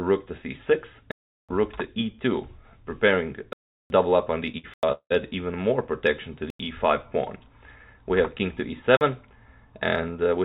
rook to c6, rook to e2, preparing double up on the e-file to add even more protection to the e5 pawn. We have king to e7, and uh, we